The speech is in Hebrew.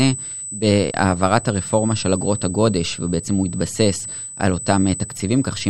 בהעברת הרפורמה של אגרות הגודש, ובעצם הוא התבסס על אותם אה, תקציבים, כך שאם